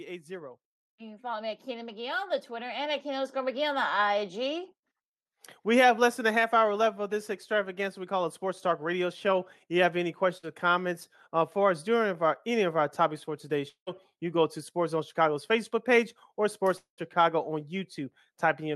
80. You can follow me at Keenan McGee on the Twitter and at Keenan McGee on the IG. We have less than a half hour left of this extravaganza we call it Sports Talk Radio Show. If you have any questions or comments uh, for us during of our, any of our topics for today's show, you go to Sports Zone Chicago's Facebook page or Sports Chicago on YouTube. Type in your